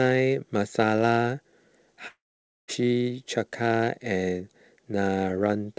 Chana Masala Hiyashi Chuka and Navratan